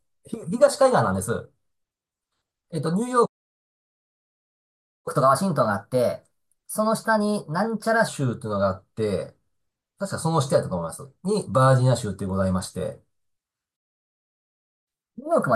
ひ東海岸なんです。えっと、ニューヨクとかワシントンがあって、その下になんちゃら州っていうのがあって、確かその下やったと思います。に、バージニア州ってございまして、ニューヨークま